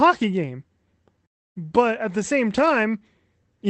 hockey game. But at the same time, you